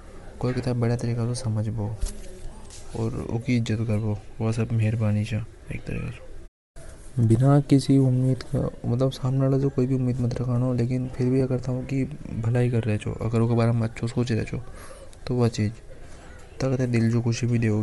को बढ़िया तरीका सु समझो और यूकी इज्जत करने। बिना किसी उमस के किसी के बारे अच्छा सोच बो। यूकी ढलाई कर बो तो व चीज थाई खुशी देवेगी।